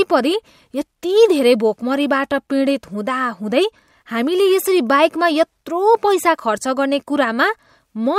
वरिपरि यति धेरै भोकमरीबाट पीडित हुँदा हुँदै हामीले यसरी बाइकमा यत्रो पैसा खर्च गर्ने कुरामा म